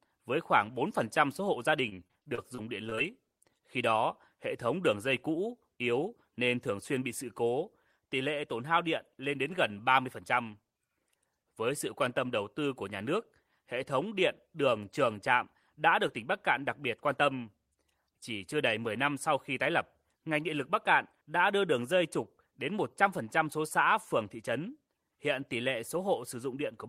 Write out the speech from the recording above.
với khoảng 4% số hộ gia đình được dùng điện lưới. Khi đó, hệ thống đường dây cũ, yếu nên thường xuyên bị sự cố, tỷ lệ tổn hao điện lên đến gần 30%. Với sự quan tâm đầu tư của nhà nước, hệ thống điện, đường, trường, trạm đã được tỉnh Bắc Cạn đặc biệt quan tâm. Chỉ chưa đầy 10 năm sau khi tái lập, ngành điện lực Bắc Cạn đã đưa đường dây trục đến 100% số xã, phường, thị trấn hiện tỷ lệ số hộ sử dụng điện của